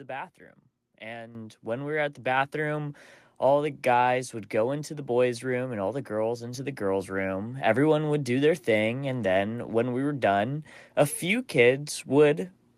the bathroom and when we were at the bathroom, all the guys would go into the boys' room and all the girls into the girls' room. Everyone would do their thing, and then when we were done, a few kids would